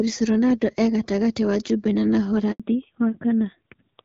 Kris Ronando e-gatagatĩ wa Njubena na Horadi, wa kana: